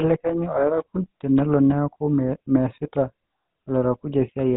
keibelekenyi olairakuj tenelo neaku meesiti olairakuj esiaai